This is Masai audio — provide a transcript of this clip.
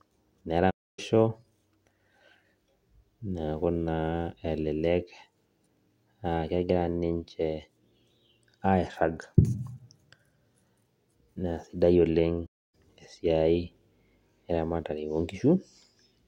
neraposho, neeku naa elelek akegira ninche airrag. Naa sidai oleng esiai eramatare onkishu,